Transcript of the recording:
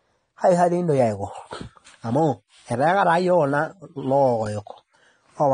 kai sa toi kintoki aiko amu eteeka taa yiok kulo kokoyok